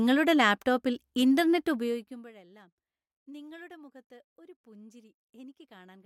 നിങ്ങളുടെ ലാപ്ടോപ്പിൽ ഇന്‍റർനെറ്റ് ഉപയോഗിക്കുമ്പോഴെല്ലാം നിങ്ങളുടെ മുഖത്ത് ഒരു പുഞ്ചിരി എനിക്ക് കാണാൻ